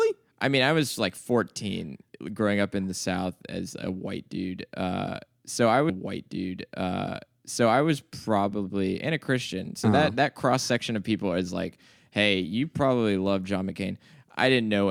I mean, I was like 14, growing up in the South as a white dude. Uh, so I was probably and a Christian. So uh-huh. that that cross section of people is like, hey, you probably love John McCain. I didn't know